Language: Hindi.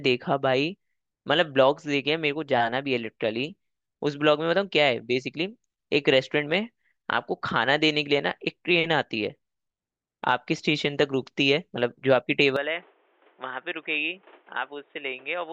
देखा भाई मतलब ब्लॉग्स देखे हैं मेरे को जाना भी है लिटरली उस ब्लॉग में बताऊँ क्या है बेसिकली एक रेस्टोरेंट में आपको खाना देने के लिए ना एक ट्रेन आती है आपके स्टेशन तक रुकती है मतलब जो आपकी टेबल है वहां पे रुकेगी आप उससे लेंगे और वो